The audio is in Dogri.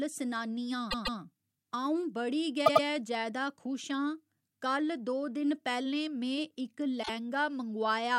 सनान्नी आं अ'ऊं बडी गै जैदा खुश आं कल दो दिन पैहलें में इक लैहंगा मंगोआएआ